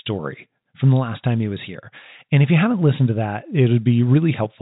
story from the last time he was here. And if you haven't listened to that, it would be really helpful